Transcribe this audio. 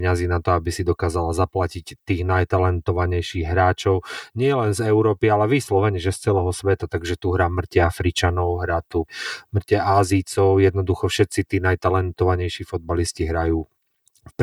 peňazí na to, aby si dokázala zaplatiť tých najtalentovanejších hráčov, nie len z Európy, ale vyslovene, že z celého sveta, takže tu hrá mŕtia Afričanov, hrá tu mŕtia Ázícov, jednoducho všetci tí najtalentovanejší fotbalisti hrajú v